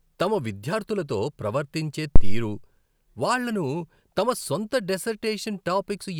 తమ విద్యార్థులతో ప్రవర్తించే తీరు, వాళ్ళను తమ సొంత డిసెర్టేషన్ టాపిక్స్